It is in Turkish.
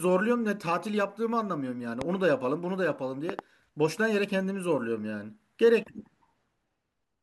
zorluyorum ve tatil yaptığımı anlamıyorum yani. Onu da yapalım, bunu da yapalım diye. Boştan yere kendimi zorluyorum yani. Gerek.